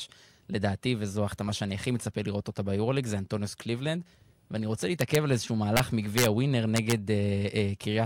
לדעתי, וזו החתמה שאני הכי מצפה לראות אותה ביורוליג, זה אנטוניוס קליבלנד. ואני רוצה להתעכב על איזשהו מהלך מגביע ווינר נגד אה, אה, קריית